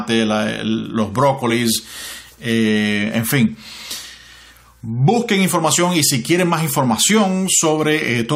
los brócolis, eh, en fin. Busquen información y si quieren más información sobre eh, todo